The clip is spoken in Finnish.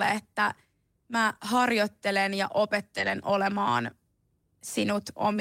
että mä harjoittelen ja opettelen olemaan sinut